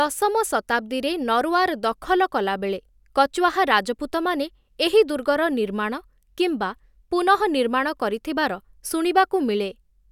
ଦଶମ ଶତାବ୍ଦୀରେ ନରୱାର ଦଖଲ କଲାବେଳେ କଚୱାହା ରାଜପୁତ ମାନେ ଏହି ଦୁର୍ଗର ନିର୍ମାଣ କିମ୍ବା ପୁନଃ ନିର୍ମାଣ କରିଥିବାର ଶୁଣିବାକୁ ମିଳେ ।